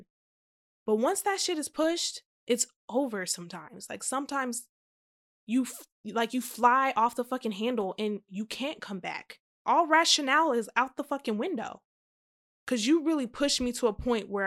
but once that shit is pushed, it's over sometimes. Like sometimes you like you fly off the fucking handle and you can't come back. All rationale is out the fucking window. Cause you really pushed me to a point where